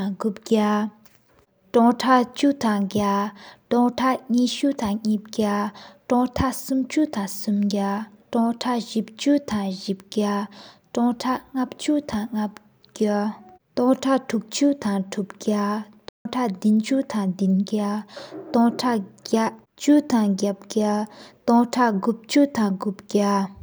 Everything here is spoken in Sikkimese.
ཐུང་ཐག་བརྒྱ་ཏང་བརྒྱ་དགེ་བཅུ། ཐུང་ཐག་གུ་ཏང་གུབ་བཅུ།